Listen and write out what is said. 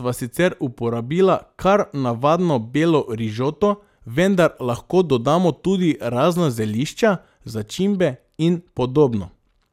sva sicer uporabila kar navadno belo rižoto, vendar lahko dodamo tudi razna zelišča, začimbe in podobno.